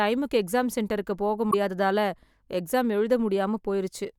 டைமுக்கு எக்ஸாம் சென்டருக்கு போக முடியாததால் எக்ஸாம் எழுத முடியாம போயிருச்சு